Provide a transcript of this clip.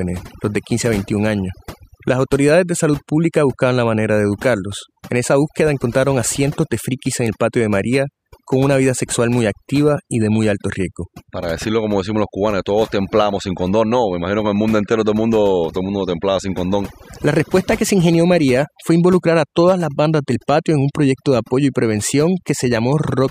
los de 15 a 21 años. Las autoridades de salud pública buscaban la manera de educarlos. En esa búsqueda encontraron a cientos de frikis en el patio de María con una vida sexual muy activa y de muy alto riesgo. Para decirlo como decimos los cubanos, todos templamos sin condón, no, me imagino que el mundo entero todo mundo, todo el mundo templaba sin condón. La respuesta que se ingenió María fue involucrar a todas las bandas del patio en un proyecto de apoyo y prevención que se llamó Rock